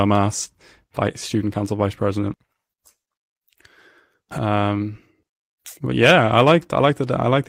dumbass vice student council vice president. Um, but yeah, I liked I liked the I liked